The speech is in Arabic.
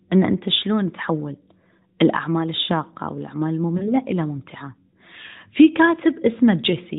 ان انت شلون تحول الأعمال الشاقة أو الأعمال المملة إلى ممتعة في كاتب اسمه جيسي